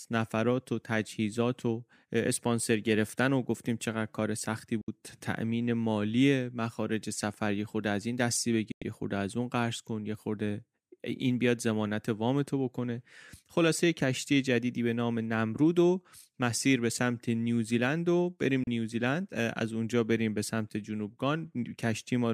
نفرات و تجهیزات و اسپانسر گرفتن و گفتیم چقدر کار سختی بود تأمین مالی مخارج سفر یه از این دستی بگیر یه خورده از اون قرض کن یه خورده این بیاد زمانت وام تو بکنه خلاصه کشتی جدیدی به نام نمرود و مسیر به سمت نیوزیلند و بریم نیوزیلند از اونجا بریم به سمت جنوبگان کشتی ما